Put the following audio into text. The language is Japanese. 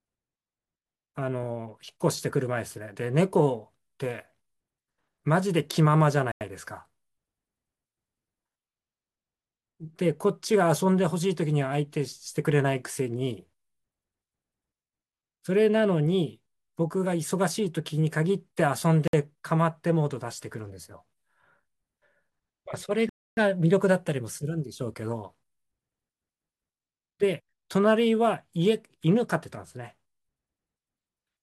あの、引っ越してくる前ですね。で、猫ってマジで気ままじゃないですか。で、こっちが遊んでほしい時には相手してくれないくせに、それなのに、僕が忙しい時に限って遊んで構ってモード出してくるんですよ。まあそれが魅力だったりもするんでしょうけど、で、隣は家、犬飼ってたんですね。